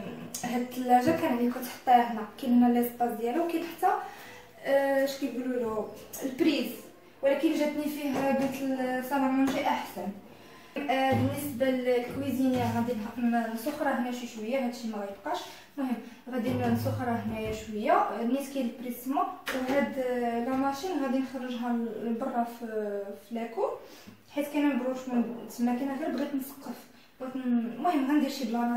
هاد الثلاجه كان عليك تحطيها هنا كاين هنا ليسباس ديالها وكاين حتى آه، اش كيقولوا له البريز ولكن جاتني فيه قلت السلامونجي احسن آه، بالنسبه للكويزينير غادي نسخرها هنا شي شويه هادشي ما غيبقاش المهم غادي نسخرها هنايا شويه نيت كاين البريسمو وهاد آه، لا ماشين غادي نخرجها لبرا في فلاكو حيت كاينه بروش من تما كاينه غير بغيت نسقف المهم غندير شي بلانات